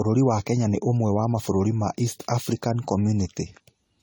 Bũrũri wa Kenya nĩ ũmwe wa mabũrũri ma East African Community (EAC).